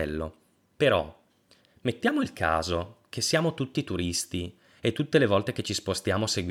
fratello, però mettiamo il caso che siamo tutti turisti e tutte le volte che ci spostiamo seguiamo